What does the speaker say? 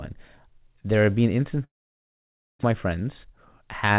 one. There have been instances my friends